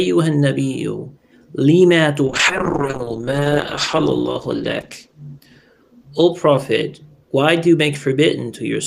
أيها النبي لما تحرم ما أحل الله لك O Prophet, why do you make forbidden to